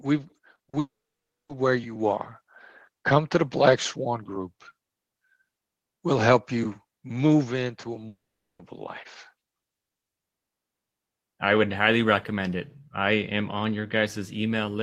we we where you are. Come to the Black Swan Group. We'll help you move into a more enjoyable life. I would highly recommend it. I am on your guys' email